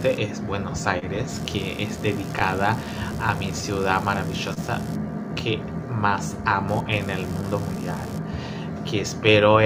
es Buenos Aires, que es dedicada a mi ciudad maravillosa que más amo en el mundo mundial, que espero